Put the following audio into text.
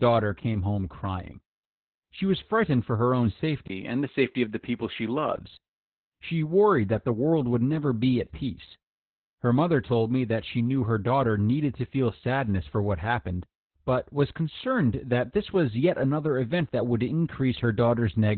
daughter came home crying. She was frightened for her own safety and the safety of the people she loves. She worried that the world would never be at peace. Her mother told me that she knew her daughter needed to feel sadness for what happened, but was concerned that this was yet another event that would increase her daughter's